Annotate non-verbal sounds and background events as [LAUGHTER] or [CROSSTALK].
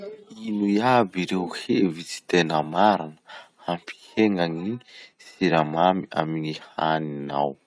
[NOISE] Ino iaby ireo hevitsy tena marina hampihena ny siramamy amin'ny haninao?